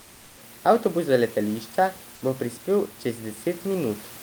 Avtobus do letališča bo prispel čez deset minut.